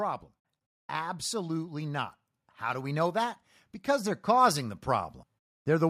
problem? Absolutely not. How do we know that? Because they're causing the problem. They're the